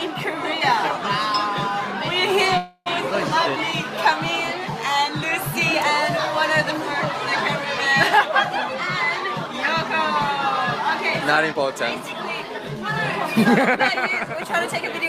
in Korea. We're here with the lovely Camille and Lucy and one of the more and Yoko. Okay. So Not important. Basically, we're trying to take a video